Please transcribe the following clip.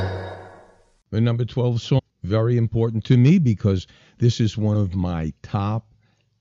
number 12 song, very important to me because this is one of my top